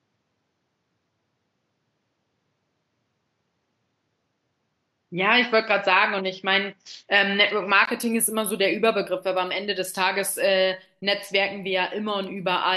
Ja, ich wollte gerade sagen, und ich meine, ähm, Network Marketing ist immer so der Überbegriff, aber am Ende des Tages äh, netzwerken wir ja immer und überall,